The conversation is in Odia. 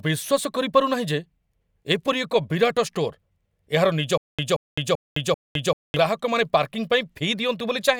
ବିଶ୍ୱାସ କରିପାରୁ ନାହିଁ ଯେ ଏପରି ଏକ ବିରାଟ ଷ୍ଟୋର୍‌ ଏହାର ନିଜ ଗ୍ରାହକମାନେ ପାର୍କିଂ ପାଇଁ ଫି' ଦିଅନ୍ତୁ ବୋଲି ଚାହେଁ!